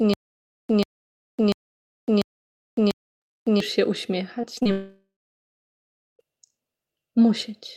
się uśmiechać, nie musieć.